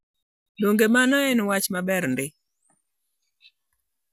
Donge mano en wach maber ndi?